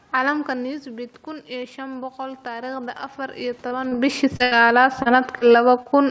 Caalamka Newsbeat kuun iyo shaan boqol tarikhda afaar iyo tobaan bishaa sagalaad sanadka lawo kuun